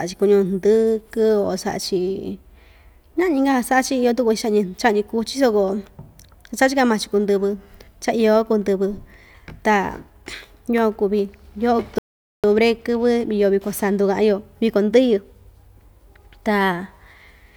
saꞌa‑chi kuñu ndɨkɨ o saꞌa‑chi ñaꞌñi‑ka cha saꞌa‑chi iyo tuku‑chi chaꞌñi kuchi soko cha chachi‑ka maa‑chi kuu ndɨvɨ cha iyo‑ka kuu ndɨvɨ ta yukuan kuvi yoo octubre kɨvɨ iyo viko santu kaꞌa‑yo viko ndɨyɨ ta